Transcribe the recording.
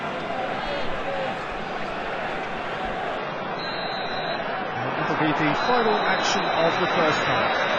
And that'll be the final action of the first half.